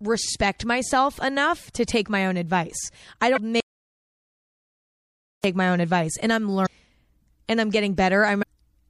respect myself enough to take my own advice. I maybe take my own advice. And I'm and I'm getting better. I